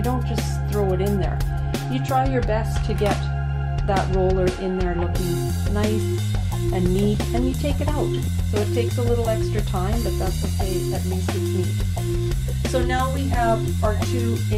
don't just throw it in there. You try your best to get that roller in there looking nice and neat and you take it out. So it takes a little extra time, but that's okay, at least it's neat. So now we have our two